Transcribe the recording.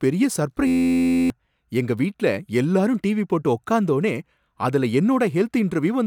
பெரிய சர்பிரைஸ் எங்க வீட்ல எல்லாரும் டிவி போட்டு உக்காந்தோனே அதுல என்னோட ஹெல்த் இன்டர்வியூ